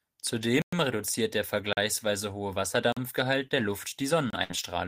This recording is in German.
Zudem reduziert der vergleichsweise hohe Wasserdampfgehalt der Luft die Sonneneinstrahlung.